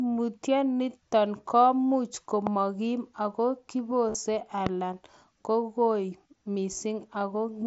Koimutioni komuch komokim ako kibose alan kong'oi missing ago